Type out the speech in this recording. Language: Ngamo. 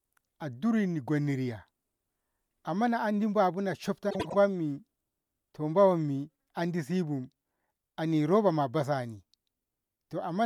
a durunni gonni riya amma na andi babuna shobtonko bammi to ba wammi andi sibu ani robama basani to amma